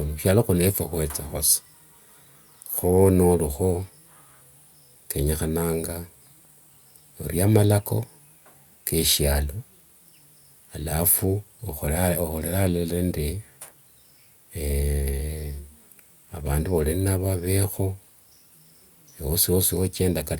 khuno. Khushislo khuno efwe khwethakho. Kho nolikho kenyekhananga, orie malako keshialo alafu okhorere alala nende avandu voliinavo, avekho, wosiwosi wochenda kata